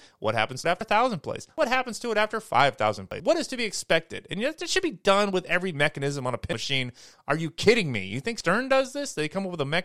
What happens 1,000 plays? happens to it after 5,000 to be expected? And this should be done with every mechanism on a pinball machine. Are you kidding me? You think Stern does this? They come up with a